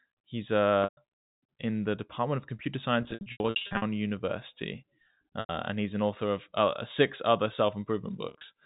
he's uh, in the Department of Computer Science at Georgetown University, uh, and he's an author of uh, six other self improvement books,